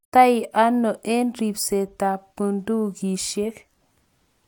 ikastei ano eng' ribsetab bundukisiek?